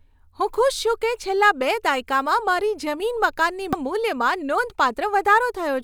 હું ખુશ છું કે છેલ્લા બે દાયકામાં મારી જમીન મકાનની મૂલ્યમાં નોંધપાત્ર વધારો થયો